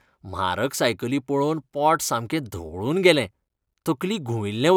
म्हारग सायकली पळोवन पोट सामकें धवळून गेलें, तकली घुंविल्लें